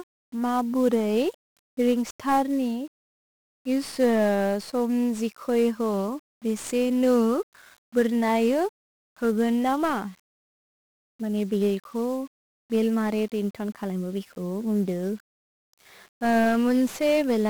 म बुरेइ रिन्ग्स्तर्नि युस् सोम्जिखोएहो बेसेनु बुर्नयु होगन् नम। मने बिघेल्को, भेल् मरे रिन्तोन् खल इमो बिघो मुन्दु। मुन्से